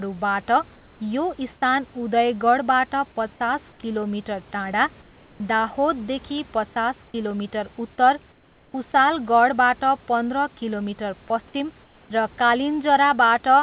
यो स्थान उदयगढबाट पचास किलोमिटर टाढा, दाहोददेखि पचास किलोमिटर उत्तर, कुसालगढबाट पन्ध्र किलोमिटर पश्चिम र कालिन्जराबाट